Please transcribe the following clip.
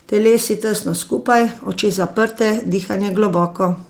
Telesi tesno skupaj, oči zaprte, dihanje globoko.